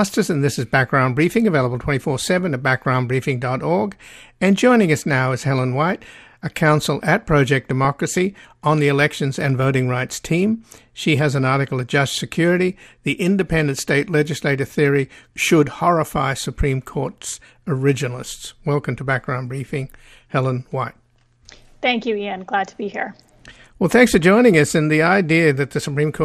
Masters, and this is Background Briefing, available 24 7 at backgroundbriefing.org. And joining us now is Helen White, a counsel at Protect Democracy on the elections and voting rights team. She has an article at Just Security. The independent state legislator theory should horrify Supreme Court's originalists. Welcome to Background Briefing, Helen White. Thank you, Ian. Glad to be here. Well, thanks for joining us. And the idea that the Supreme Court